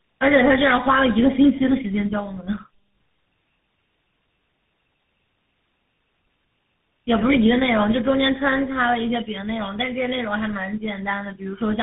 而且他居然花了一个星期的时间教我们。也不是一个内容，就中间穿插了一些别的内容，但是这些内容还蛮简单的，比如说